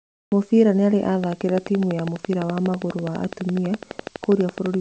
Moriba nĩarĩ athakĩra timũ ya mũbira wa magũrũ wa atumia kũrĩa bũrũri wa